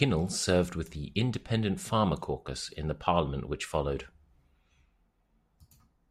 McKinnell served with the Independent-Farmer caucus in the parliament which followed.